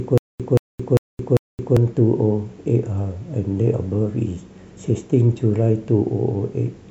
sequence one two O eight R and date of birth is sixteen July two O O eight